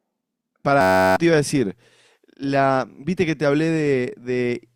para, te iba a decir. La, viste que te hablé de, de